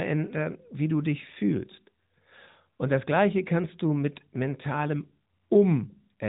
verändern, wie du dich fühlst. Und das Gleiche kannst du mit mentalem Umerleben